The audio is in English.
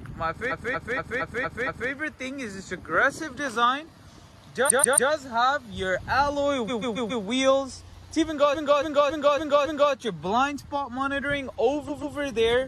My favorite thing is this aggressive design. Does have your alloy wheels. It's even got your blind spot monitoring over there.